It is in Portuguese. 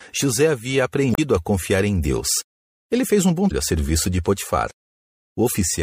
José havia aprendido a confiar em Deus. Ele fez um bom a serviço de Potifar. O oficial